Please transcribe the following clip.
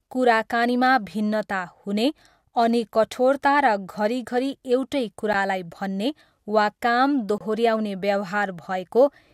कुराकानीमा भिन्नता हुने अनि कठोरता र घरीघरी एउटै कुरालाई भन्ने वा काम दोहोऱ्याउने व्यवहार भएको